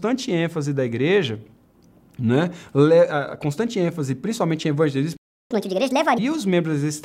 constante ênfase da igreja, né, a constante ênfase, principalmente em evangelismo plantio de igreja, levaria os membros a exercitarem